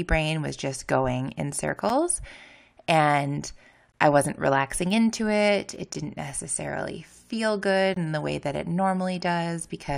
brain was just going in circles and I wasn't relaxing into it. It didn't necessarily feel good in the way that it normally does because